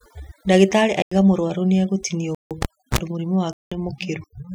Ndagĩtarĩ auga mũrwaru nĩegũtinio guoko tondũ mũrimũ wake nĩ mũkĩru